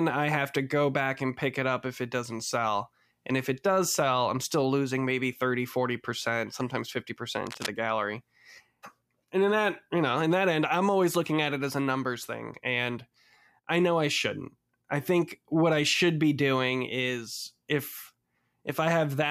I have to go back and pick it up if it doesn't sell. And if it does sell, I'm still losing maybe 30, 40%, sometimes 50% to the gallery and in that you know in that end i'm always looking at it as a numbers thing and i know i shouldn't i think what i should be doing is if if i have that